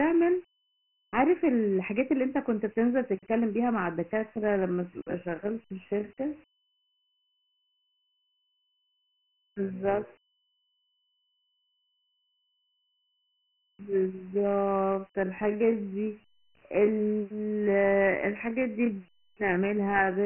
بتعمل عارف الحاجات اللي انت كنت بتنزل تتكلم بيها مع الدكاترة لما تبقى شغال في شركة بالظبط بالظبط الحاجات دي ال- الحاجات دي بنعملها